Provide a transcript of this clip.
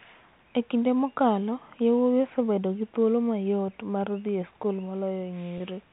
E kinde mokalo, yawuowi osebedo gi thuolo mayot mar dhi e skul moloyo nyiri,